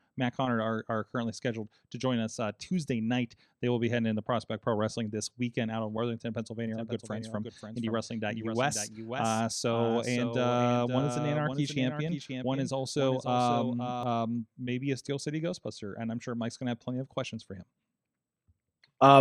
Matt Connor are, are currently scheduled to join us uh, Tuesday night. They will be heading into Prospect Pro Wrestling this weekend out of Worthington, Pennsylvania. Our good friends from IndieWrestling.us. Uh, so, and uh, one is an Anarchy champion. One is also um, um, maybe a Steel City Ghostbuster, and I'm sure Mike's going to have plenty of questions for him. Um,